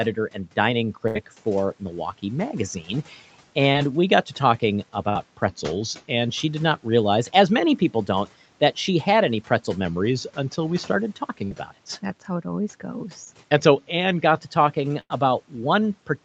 editor and dining critic for Milwaukee Magazine. And we got to talking about pretzels, and she did not realize, as many people don't, that she had any pretzel memories until we started talking about it. That's how it always goes. And so Anne got to talking about one